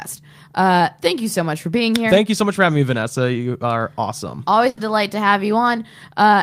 Uh, thank you so much for being here. Thank you so much for having me, Vanessa. You are awesome. Always a delight to have you on. Uh,